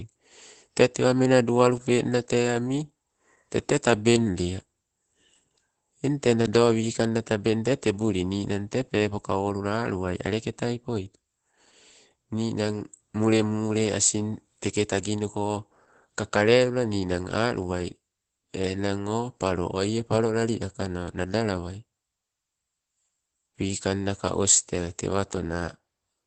tee tewa menaduwalupen ninang tee ami tete tabeng lea, eng te nado wikanna tabeng tee tebuli ninang te peepoka olula aluwai aleketai poito. Ninang mule mule asin teke taginuko ka kalelula ninang aluwai enang oh palo oie palolali lakano nadalawai, wikanna ka os te tewatona.